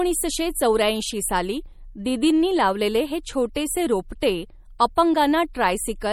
एकोणीसशे चौऱ्याऐंशी साली दीदींनी लावलेले हे छोटेसे रोपटे अपंगांना ट्राय सिकल,